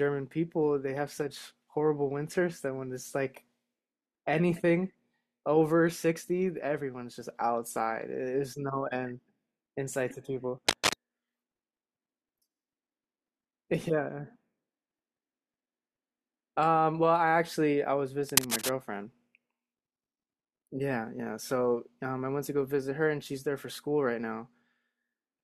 German people, they have such horrible winters that when it's like anything over 60, everyone's just outside. There's no end in sight to people. Yeah. Um, well, I actually I was visiting my girlfriend. Yeah, yeah. So um, I went to go visit her, and she's there for school right now.